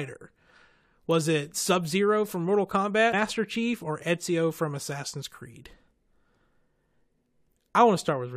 fighter? Was it Sub Zero from Mortal Kombat, Master Chief, or Ezio from Assassin's Creed? I want to start with